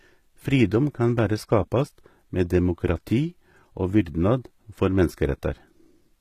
Fridom kan berre skapast med demokrati og vyrdnad for menneskerettar.